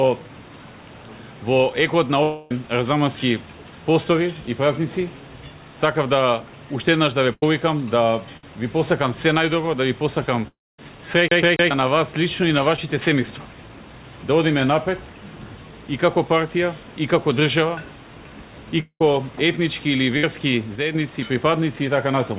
во во екот на замански постови и празници, сакав да уште еднаш да ве повикам, да ви посакам се најдобро, да ви посакам среќа на вас лично и на вашите семејства. Да одиме напред и како партија, и како држава, и како етнички или верски заедници, припадници и така натаму.